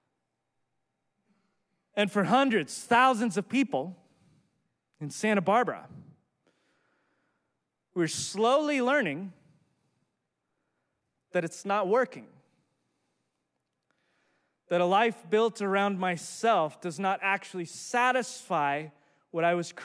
And for hundreds, thousands of people in Santa Barbara, we're slowly learning that it's not working. That a life built around myself does not actually satisfy what I was